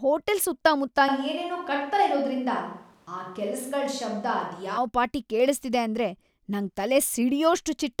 hotel ಸುತ್ತಮುತ್ತ ಏನೇನೋ ಕಟ್ತಾ ಇರೋದ್ರಿಂದ ಆ ಕೆಲ್ಸಗಳ್‌ ಶಬ್ದ ಅದ್ಯಾವ್‌ ಪಾಟಿ ಕೇಳಿಸ್ತಿದೆ ಅಂದ್ರೆ ನಂಗ್‌ ತಲೆ ಸಿಡ್ಯೋಷ್ಟ್‌